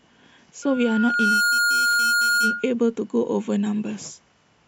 so we are not in A situation of being able to go over numbers